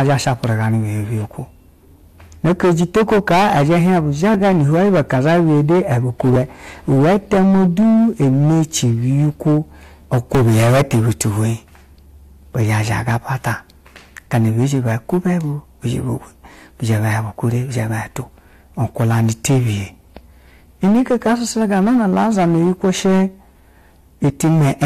zhi a shapirigana bu ya biyikwo ine ikejita uko ka a hien bu zaga ni hwen yuba kaza iwe ite ma du ɛmeci biyikwo kube yeu ite butu bwenyi, bizha ga apata, akana bezhe bee kube bu, bi zhe ba bu gure to ikwulana tibiye, inelke shi ganana a zana biyikwo shi, itime